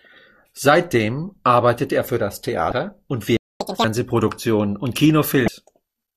Seitdem arbeitet er für das Theater und wirkt in Fernsehproduktionen und Kinofilmen mit.